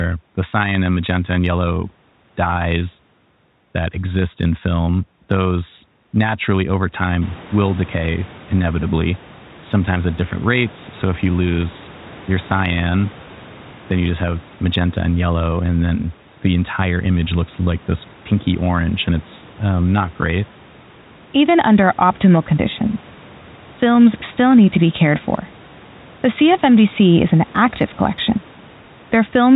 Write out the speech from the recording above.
where the cyan and magenta and yellow dyes that exist in film, those naturally over time will decay inevitably, sometimes at different rates. So if you lose your cyan, then you just have magenta and yellow, and then the entire image looks like this pinky orange, and it's um, not great. Even under optimal conditions, films still need to be cared for. The CFMDC is an active collection. Their films